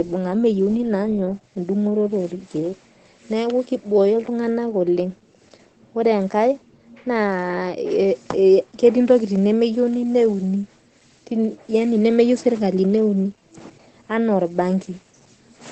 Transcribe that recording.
aibung' amuu meyouni naa inyo? Edung'orr oo irkeek .Neeku kiboyo iltung'ana oleng'. Ore enkae naa ketii intokitin nemeyouni neuni. yaani nemeyou serikali neuni enaa orbanki